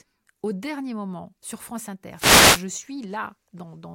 au dernier moment sur France Inter. C'est-à-dire que je suis là, dans, dans,